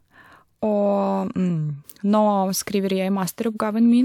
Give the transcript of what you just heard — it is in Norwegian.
Og nå skriver jeg masteroppgaven min.